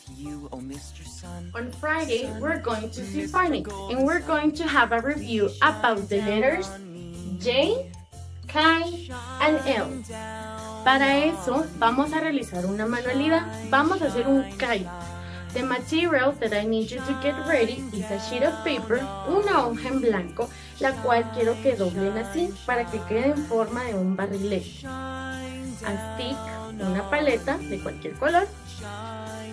On Friday, we're going to see phonics and we're going to have a review about the letters J, K and L. Para eso vamos a realizar una manualidad. Vamos a hacer un kite. The material that I need you to get ready is a sheet of paper, una hoja en blanco, la cual quiero que doblen así para que quede en forma de un barrilete. Un stick una paleta de cualquier color